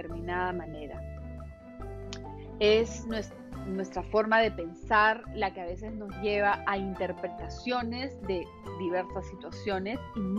determinada manera. Es nuestra nuestra forma de pensar, la que a veces nos lleva a interpretaciones de diversas situaciones y